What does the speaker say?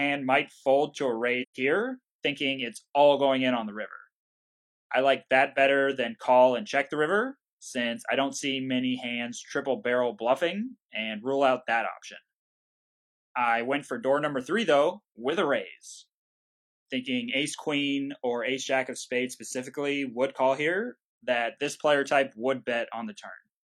hand might fold to a raise here, thinking it's all going in on the river. I like that better than call and check the river, since I don't see many hands triple barrel bluffing and rule out that option. I went for door number three, though, with a raise. Thinking ace queen or ace jack of spades specifically would call here, that this player type would bet on the turn.